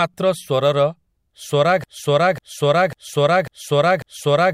ମାତ୍ର ସ୍ୱରର ସ୍ୱରାଘାତଜନିତ